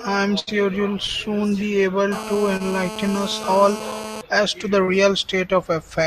I'm sure you'll soon be able to enlighten us all as to the real state of